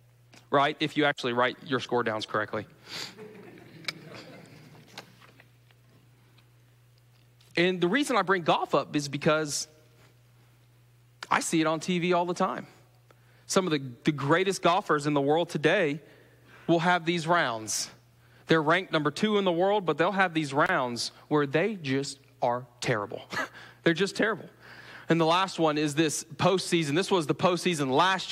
right? If you actually write your score downs correctly. And the reason I bring golf up is because I see it on TV all the time. Some of the, the greatest golfers in the world today will have these rounds. They're ranked number two in the world, but they'll have these rounds where they just are terrible. They're just terrible. And the last one is this postseason. This was the postseason last